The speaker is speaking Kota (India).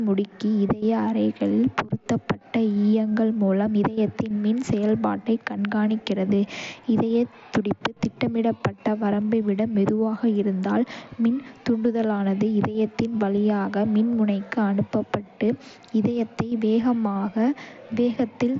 இதயமுடுக்கி இதய அறைகளில் பொருத்தப்பட்ட ஈயங்கள் மூலம் இதயத்தின் மின் செயல்பாட்டை கண்காணிக்கிறது. இதயத் துடிப்பு திட்டமிடப்பட்ட வரம்பை விட மெதுவாக இருந்தால், மின் தூண்டுதலானது ஈயத்தின் வழியாக மின்முனைக்கு அனுப்பப்பட்டு இதயத்தை வேகமான வேகத்தில்